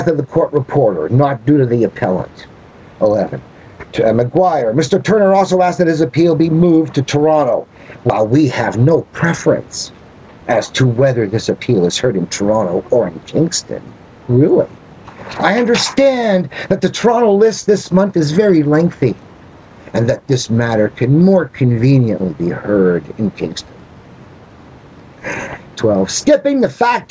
of the court reporter, not due to the appellant. 11. uh, McGuire, Mr. Turner also asked that his appeal be moved to Toronto, while we have no preference as to whether this appeal is heard in Toronto or in Kingston. Really? I understand that the Toronto list this month is very lengthy and that this matter can more conveniently be heard in Kingston. 12. Skipping the factums